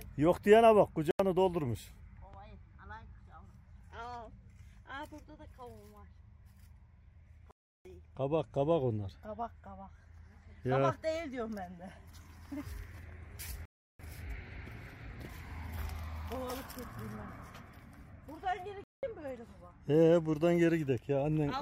Yok diyene bak kucağını doldurmuş. Aa, aa burada da kavun var. değil. Kabak kabak onlar. Kabak kabak. Ya. Kabak değil diyorum ben de. Kovalık getireyim ben. Buradan geri gideyim mi böyle baba? Ee buradan geri gidek ya annen